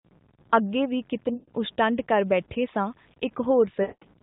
ਅੱਗੇ ਵੀ ਕੀਤਨੇ ਉਸ਼ਟੰਡ ਕਰ ਬੈਠੇ ਸਾਂ, ਇਕ ਹੋਰ